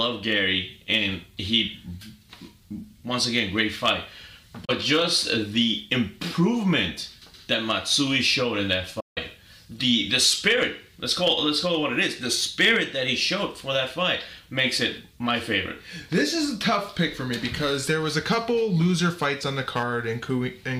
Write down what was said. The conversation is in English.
love Gary, and he, once again, great fight. But just the improvement that Matsui showed in that fight, the the spirit Let's call it, let's call it what it is. The spirit that he showed for that fight makes it my favorite. This is a tough pick for me because there was a couple loser fights on the card, including